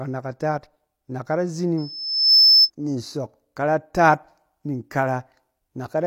kanakataat, anakat azining ni nsɔk karataat ni nkara, anakat